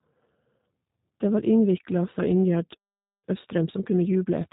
Det var innvikla, sa Ingjerd Østrem, som kunne juble etter